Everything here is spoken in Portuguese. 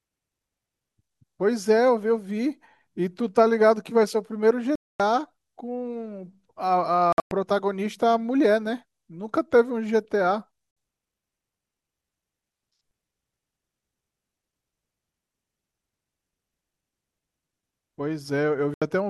Pois é, eu vi, eu vi. E tu tá ligado que vai ser o primeiro GTA com a, a protagonista mulher, né? Nunca teve um GTA. Pois é, eu vi até um